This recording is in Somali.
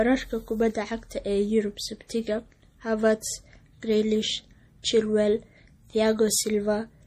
Wararka kubadda cagta ee Yurub Sabtida : Havertz, Grealish, Chilwell, Thiago Silva,